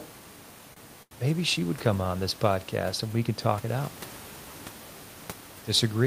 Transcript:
Maybe she would come on this podcast and we can talk it out. Disagree,